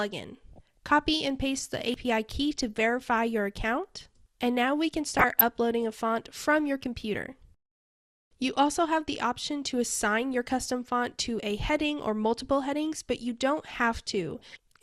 plugin. Copy and paste the API key to verify your account. And now we can start uploading a font from your computer. You also have the option to assign your custom font to a heading or multiple headings, but you don't have to.